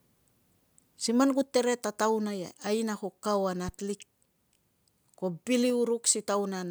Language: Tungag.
Siman ku tere ta aina ko kau a natlik, ko bil i uruk si taun a